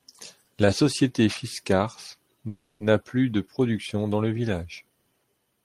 La société Fiskars n'a plus de production dans le village.